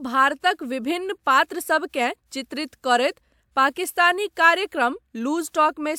भारतक विभिन्न पात्रसभकेँ चित्रित करैत पाकिस्तानी कार्यक्रम लूज टॉकमे